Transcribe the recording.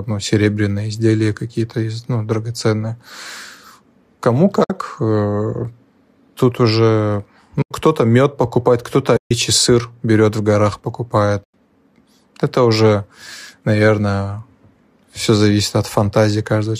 ну, серебряные изделия какие-то, ну, драгоценные. Кому как. Тут уже ну, кто-то мед покупает, кто-то овечий сыр берет в горах, покупает. Это уже, наверное, все зависит от фантазии каждого